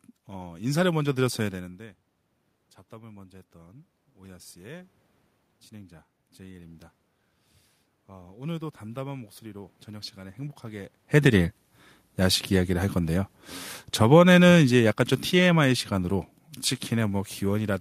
어, 인사를 먼저 드렸어야 되는데 잡담을 먼저 했던 오야스의 진행자 JL입니다. 어, 오늘도 담담한 목소리로 저녁 시간에 행복하게 해드릴 야식 이야기를 할 건데요. 저번에는 이제 약간 좀 TMI 시간으로 치킨의 뭐 기원이라든가